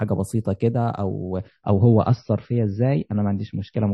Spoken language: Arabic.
حاجة بسيطة كده أو أو هو أثر فيا إزاي أنا ما عنديش مشكلة